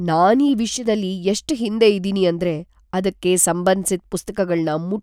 ನಾನ್ ಈ ವಿಷ್ಯದಲ್ಲಿ ಎಷ್ಟ್ ಹಿಂದೆ ಇದೀನಿ ಅಂದ್ರೆ ಅದಕ್ಕೆ ಸಂಬಂಧ್ಸಿದ್ ಪುಸ್ತಕಗಳ್ನ